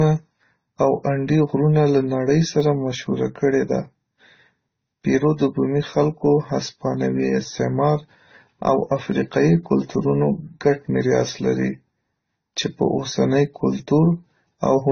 او انډې غرونه له نړۍ سره مشهوره کړې ده. پېرو د بومي خلکو، هسپانوي استعمار، او افریقایي کلتورونو ګډه میراث لري، چې په اوسني کلتور او